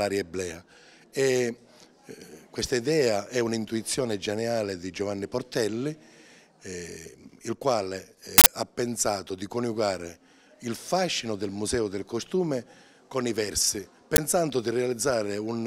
eblea. E eh, questa idea è un'intuizione geniale di Giovanni Portelli, eh, il quale eh, ha pensato di coniugare il fascino del Museo del Costume con i versi, pensando di realizzare un